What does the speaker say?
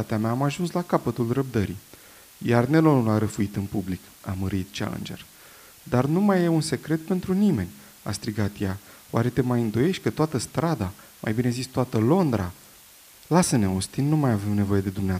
mea, am ajuns la capătul răbdării. Iar Nelonul a răfuit în public, a mărit Challenger. Dar nu mai e un secret pentru nimeni, a strigat ea. Oare te mai îndoiești că toată strada, mai bine zis toată Londra? Lasă-ne, Austin, nu mai avem nevoie de dumneata